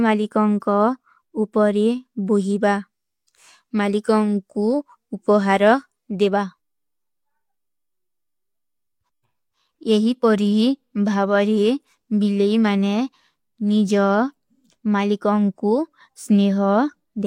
ମାଲିକାଂ କା ଉପରେ ବୋହୀବା, ମାଲିକାଂ କୂ ଉପହାରଃ ଦେବା। ଯହୀ ପଡୀ ଭାଵରୀ ବିଲେଈ ମନେ ନିଜା ମାଲିକାଂ କୂ ସ୍ନେହା